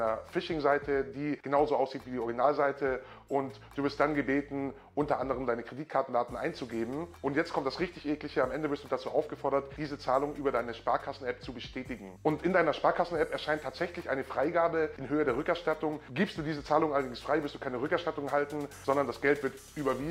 einer Phishing-Seite, die genauso aussieht wie die Originalseite und du wirst dann gebeten, unter anderem deine Kreditkartendaten einzugeben. Und jetzt kommt das richtig eklige, am Ende wirst du dazu aufgefordert, diese Zahlung über deine Sparkassen-App zu bestätigen. Und in deiner Sparkassen-App erscheint tatsächlich eine Freigabe Milliarde in Höhe der Rückerstattung. Gibst du diese Zahlung allerdings frei, wirst du keine Rückerstattung halten, sondern das Geld wird überwiesen